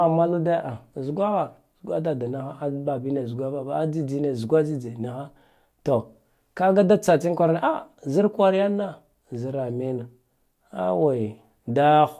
malude ah zugaha zuga dadaniha ank babine zuga baba a tsitsine zuga tsitse nigho to ka da tsatsin kwaran a zirk waryan ra zra meno a we da